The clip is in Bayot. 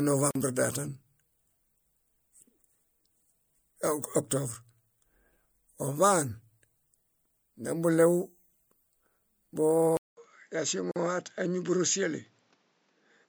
novembr daetan eeo- oktovr. Oḃaan, nembuɭew boo yaŝeŋo at- aimi bóroŝale,